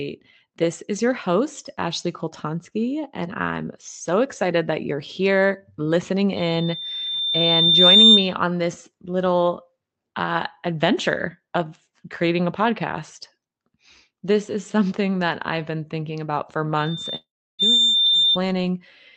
This is your host, Ashley Koltonsky, and I'm so excited that you're here listening in and joining me on this little uh, adventure of creating a podcast. This is something that I've been thinking about for months and doing some planning